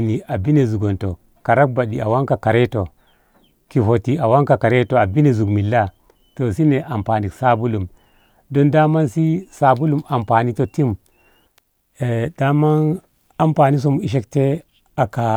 zoni a bine zugonto karab baɗi a wanka karento ki hoti a wanka karento a bine zuk milla toh si ne amfanik sabulu don dama si sabulu anfani toh tim eh dama anfani so mu ishek te aka